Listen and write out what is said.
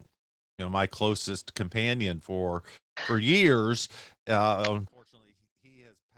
you know, my closest companion for for years. Uh, unfortunately, he, has